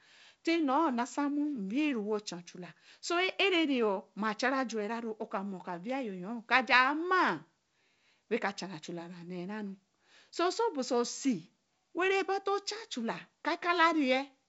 till nor nasamuru wii wo acha chula so eeri nma jara jura-oh woka mo-kɔ̄ awii, o-ḡa maah we ka cha chula so si busa si we baba to cha chula ka kolari me